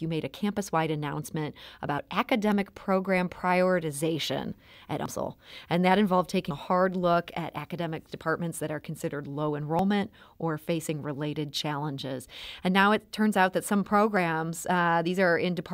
you made a campus wide announcement announcement about academic program prioritization at UMSL. And that involved taking a hard look at academic departments that are considered low enrollment or facing related challenges. And now it turns out that some programs, uh, these are in